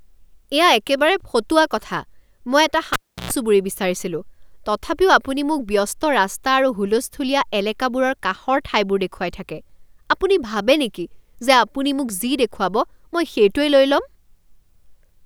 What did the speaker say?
এয়া একেবাৰে ফটুৱা কথা। মই এটা চুবুৰী বিচাৰিছিলো, তথাপিও আপুনি মোক ব্যস্ত ৰাস্তা আৰু হুলস্থূলীয়া এলেকাবোৰৰ কাষৰ ঠাইবোৰ দেখুৱাই থাকে। আপুনি ভাবে নেকি যে আপুনি মোক যি দেখুৱাব মই সেইটোৱে লৈ ল'ম?